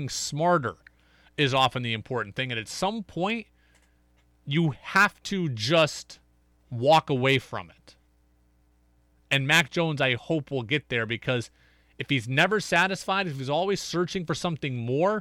smarter is often the important thing. And at some point, you have to just walk away from it. And Mac Jones, I hope, will get there because if he's never satisfied, if he's always searching for something more,